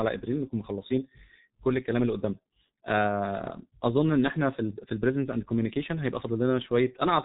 على ابريل نكون مخلصين كل الكلام اللي قدامنا آه، اظن ان احنا في الـ في البريزنس اند كوميونيكيشن هيبقى فاضل لنا شويه انا